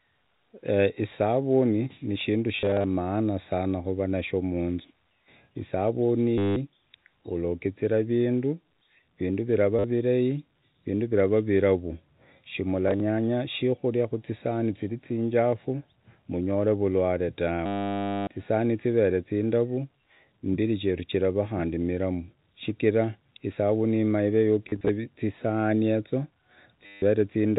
Isavuni ni shindu sha maana kuvaa nasho munzu, isaruni ii ulogızıra vında vindu vilava valai, vindu virava vularu, sichira muranyanya shikuria kuzii sahani zirizinjafu munyore valwale tawe, zisaani zivere zindaru, mbiri cheru khandi chirara miramu shichira isaruni iraraa iyogizi zisaani yezo zivere nzindari